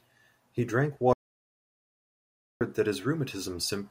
He drank water that his rheumatism symptoms